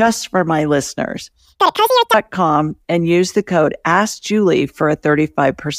just for my listeners. Go to cozyearth.com and use the code AskJulie for a 35%